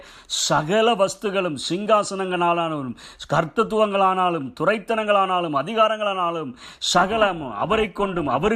சகல வஸ்துகளும் சிங்காசனங்களானாலும் கர்த்தத்துவங்களானாலும் துறைத்தனங்களானாலும் அதிகாரங்களானாலும் சகலமும் அவரை கொண்டும்